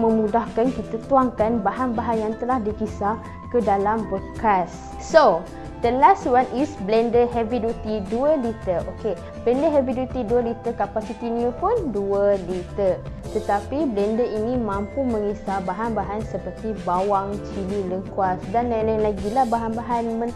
memudahkan kita tuangkan bahan-bahan yang telah dikisah ke dalam bekas. So, the last one is blender heavy duty 2 liter. Okey, Blender heavy duty 2 liter kapasiti new pun 2 liter. Tetapi blender ini mampu mengisar bahan-bahan seperti bawang, cili, lengkuas dan lain-lain lagi lah bahan-bahan mentah